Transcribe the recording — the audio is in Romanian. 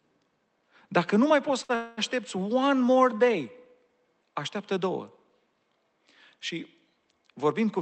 Dacă nu mai poți să aștepți one more day, așteaptă două. Și vorbind cu